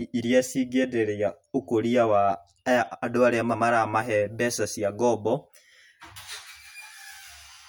iria cingĩenderia ũkũria wa andũ arĩa maramahe mbeca cia ngombo.